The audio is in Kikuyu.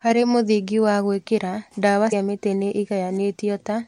Harĩ mũthingi wa gwĩkĩra, ndawa cia mĩtĩ nĩigayanĩtio ta